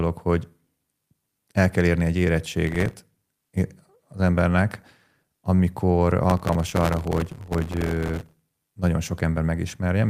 dolog, hogy el kell érni egy érettségét az embernek, amikor alkalmas arra, hogy, hogy nagyon sok ember megismerje,